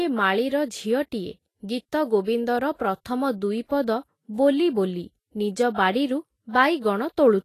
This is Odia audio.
ମାଳୀର, ଝିଅଟିଏ ଗୀତଗୋବିନ୍ଦର ପ୍ରଥମ ଦୁଇପଦ ବୋଲି, ବୋଲି ନିଜ ବାଡ଼ିରୁ ବାଇଗଣ